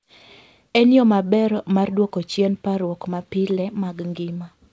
En yo maber mar duoko chien parruok mapile mag ngima.